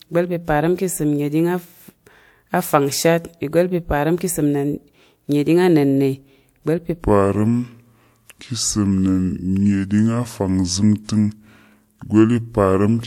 ìgba̱l pa̱ parəm ka̱ ìsəm nnəɗing "at" afangshat, ìgba̱l pa̱ parəm ka̱ ìsəm nnəɗing anənna̱, ìgba̱l pa̱ parəm ka̱ ìsəm nnəɗing afangzəngtəng, ìgba̱l pa̱ parəm